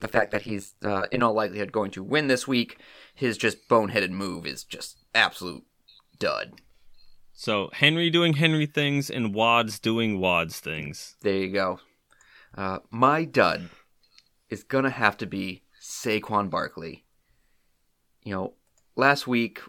the fact that he's, uh, in all likelihood, going to win this week, his just boneheaded move is just absolute dud. So Henry doing Henry things and Wads doing Wads things. There you go. Uh, my dud is going to have to be Saquon Barkley. You know, last week,